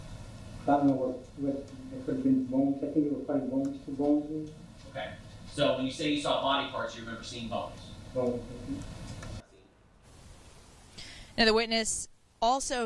I don't know what, what, it could have been bones, I think it was probably bones, two bones, Okay. So when you say you saw body parts, you remember seeing bones. bones. Now, the witness also